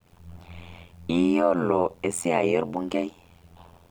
Iyiolo esia olbungei?